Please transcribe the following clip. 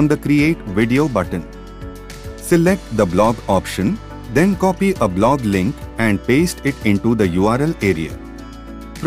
the Create Video button. Select the blog option, then copy a blog link and paste it into the URL area.